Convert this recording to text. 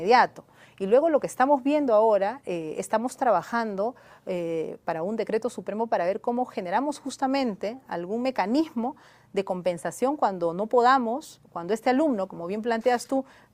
inmediato. Y luego lo que estamos viendo ahora, eh, estamos trabajando eh, para un decreto supremo para ver cómo generamos justamente algún mecanismo de compensación cuando no podamos, cuando este alumno, como bien planteas tú,